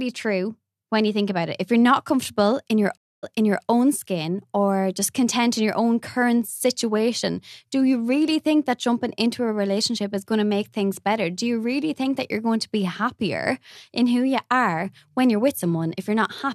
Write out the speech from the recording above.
true when you think about it. If you're not comfortable in your own skin or just content in your own current situation, do you really think that jumping into a relationship is going to make things better? Do you really think that you're going to be happier in who you are when you're with someone if you're not